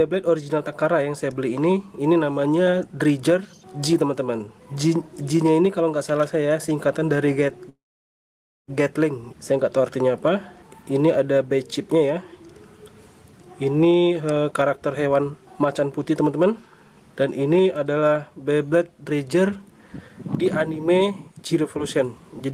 Beyblade original Takara yang saya beli ini Ini namanya Dredger G teman-teman G, G nya ini kalau nggak salah saya singkatan dari get, Gatling saya nggak tahu artinya apa ini ada B chipnya ya ini uh, karakter hewan macan putih teman-teman dan ini adalah Beyblade Ranger di anime G Revolution